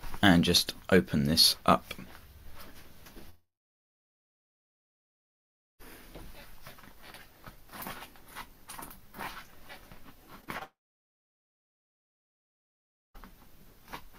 and just open this up.